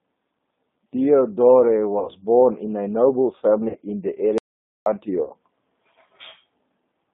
Diodore was born into a noble family in the area Antioch.